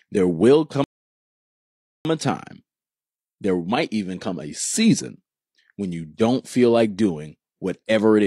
there will come a time, there might even come a season when you don't feel like doing whatever it